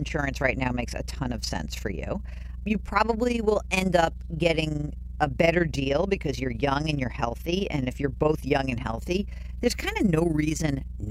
insurance right now makes a ton of sense for you. You probably will end up getting a better deal because you're young and you're healthy. And if you're both young and healthy, there's kind of no reason